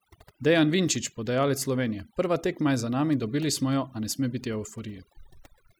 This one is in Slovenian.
Dejan Vinčić, podajalec Slovenije: "Prva tekma je za nami, dobili smo jo, a ne sme biti evforije.